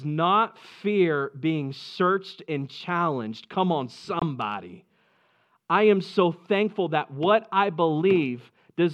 not fear being searched and challenged. Come on, somebody. I am so thankful that what I believe does